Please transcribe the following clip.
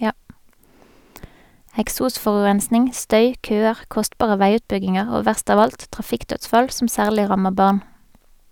Eksosforurensing, støy, køer, kostbare veiutbygginger og verst av alt - trafikkdødsfall, som særlig rammer barn.